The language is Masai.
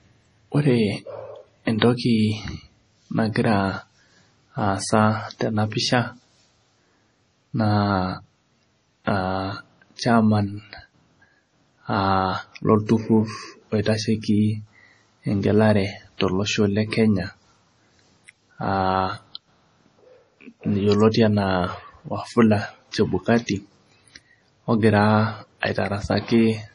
ore entoki nagira aasa tena pisha naa chairman lolturur, oitasheiki eng'elare tolosho le Kenya yioloti anaa Wafula Chebulati, ogira aitarasaki